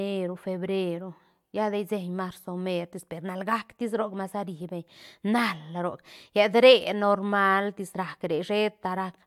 enero, febrero lla de sieñ marzo mertis per naal gaac tis roc masa ri beñ naal roc llet re normal tis rac re sheta rac